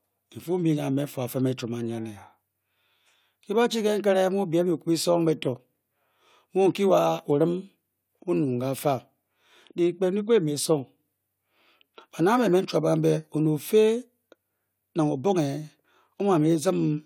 tubong ba wed baned ora hele ne ba chi le nkele mu ben be ku be sung eh to'r taba chi wa olem onung kafa me le plan le ppele le me eseng baned mbe me ntube kangbe oned oke naking obong